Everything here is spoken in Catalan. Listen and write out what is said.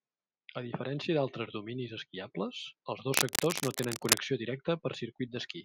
A diferència d'altres dominis esquiables, els dos sectors no tenen connexió directa per circuit d'esquí.